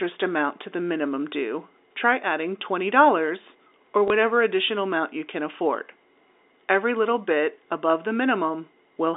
interest amount to the minimum due, try adding $20 or whatever additional amount you can afford. Every little bit above the minimum will